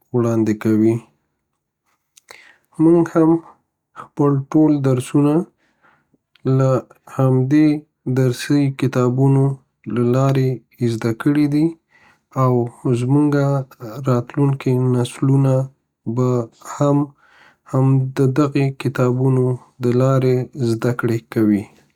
وړاندی کوی، مونږ هم خپل ټول درسونه له همدب درسی کتابونو له لاری ایزده کړی او زمنږ راتلونکی نسلونه به هم دی درسی کتابونو له لاری زدکړی کوی